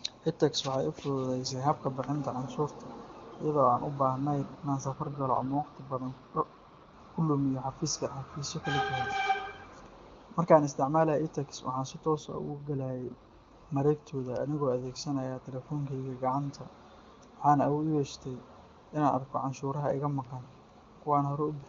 Itax waxay ii fududaysay habka bixinta canshuurta iyadoo aan u baahnayn in aan safar galo ama waqti badan ku lumiyo xafiisyo kala duwan. Marka aan isticmaalay itax, waxaan si toos ah ugu galayay mareegtooda anigoo adeegsanaya taleefankayga gacanta, waxaana awood u yeeshay in aan arko canshuuraha iga maqan, kuwa aan hore u